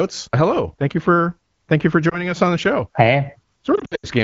Hello. Thank you for. Thank you for joining us on the show. Hey. So we're going to play this game